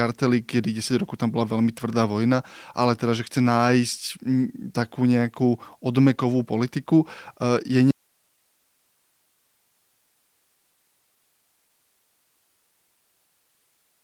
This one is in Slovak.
kartely, kedy 10 rokov tam bola veľmi tvrdá vojna, ale teda, že chce nájsť takú nejakú odmekovú politiku. E, je